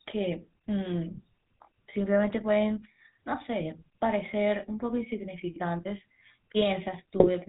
que mm, simplemente pueden, no sé, parecer un poco insignificantes, piensas tú de